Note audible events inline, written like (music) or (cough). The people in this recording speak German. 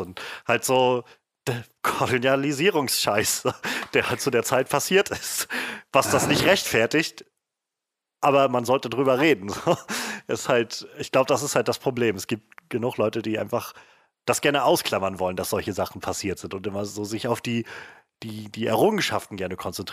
Und halt so der Kolonialisierungsscheiß, (laughs) der halt zu der Zeit passiert ist. Was das ah. nicht rechtfertigt, aber man sollte drüber reden. (laughs) ist halt, ich glaube, das ist halt das Problem. Es gibt genug Leute, die einfach das gerne ausklammern wollen, dass solche Sachen passiert sind und immer so sich auf die, die, die Errungenschaften gerne konzentrieren